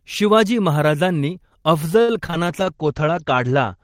शिवाजी महाराजांनी अफझल खानाचा कोथळा काढला